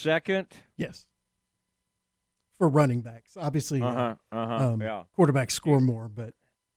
second. Yes. For running backs, obviously, uh-huh, uh, uh-huh, um, yeah. quarterbacks score more, but